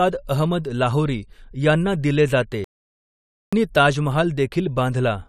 अहमद लाहोरी यांना दिले जाते, ज्यांनी ताजमहाल देखील बांधला.